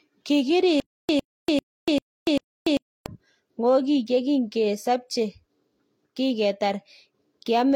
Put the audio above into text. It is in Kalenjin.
Kikirirstosi ng'okik ye kingesapche kigetar kiame